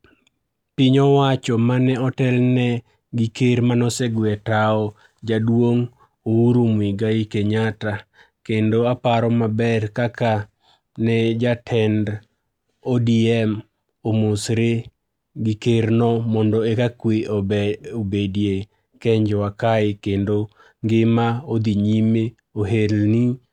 Piny owacho mane otelne gi ker mane ose gwe tao jaduong' Uhuru Muigai Kenyatta, kendo aparo maber kaka ne jatend ODM omosre gi kerno mondo eka kwe obe obedie e Kenjwa kae kendo ngima odhi nyime, ohelni